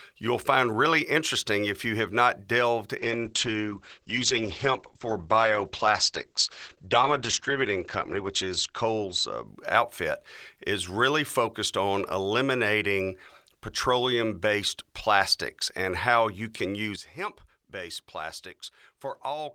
You'll find really interesting if you have not delved into using hemp for bioplastics. Dama Distributing Company, which is Cole's uh, outfit, is really focused on eliminating petroleum based plastics and how you can use hemp based plastics for all kinds